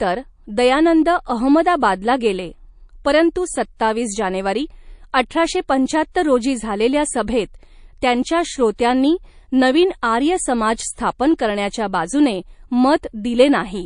दयानंद अहमदाबादला गेले, परंतु सत्तावीस जानेवारी अठराशे पंचाहत्तर रोजी झालेल्या सभेत त्यांच्या श्रोत्यांनी नवीन आर्य समाज स्थापन करण्याच्या बाजूने मत दिले नाही.